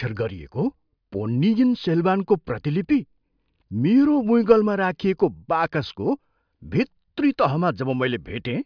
गरिएको पोन्नियिन सेल्वानको प्रतिलिपि मेरो बुइँगलमा राखिएको बाकसको भित्री तहमा जब मैले भेटेँ